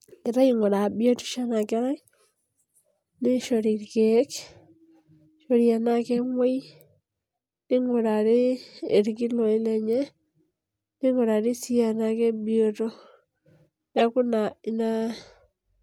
ainguraa biotisho ena kerai, neishori irkeek, tenaa kemuoi neigurari irkiloi lenye. Eingurari sii tenaa keibioto niaku ina